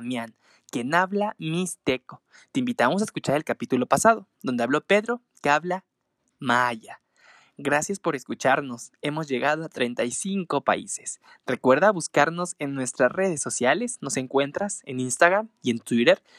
Damián, quien habla mixteco. Te invitamos a escuchar el capítulo pasado, donde habló Pedro, que habla maya. Gracias por escucharnos. Hemos llegado a 35 países. Recuerda buscarnos en nuestras redes sociales. Nos encuentras en Instagram y en Twitter